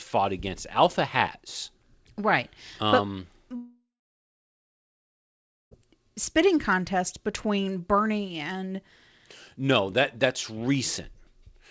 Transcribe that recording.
fought against Alfa has. Right. Um, but spitting contest between Bernie and no, that that's recent.